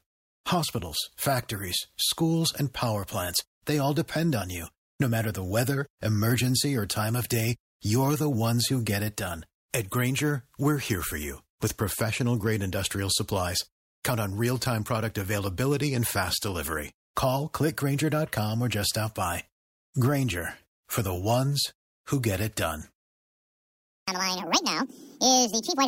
Hospitals, factories, schools, and power plants, they all depend on you. No matter the weather, emergency, or time of day, you're the ones who get it done. At Grainger, we're here for you with professional grade industrial supplies. Count on real time product availability and fast delivery. Call clickgrainger.com or just stop by. Grainger for the ones who get it done. On the line right now is the chief White